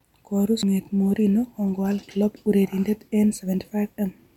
Korus kwong'et Mourinho kongoal klopp urerindet eng 75m